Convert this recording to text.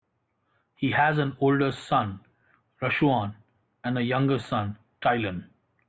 He has an older son, Rashaun, and a younger son, Tylon.